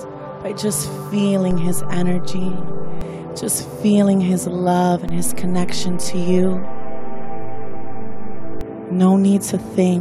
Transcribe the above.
by just feeling His energy just feeling His love and His connection to you. No need to think,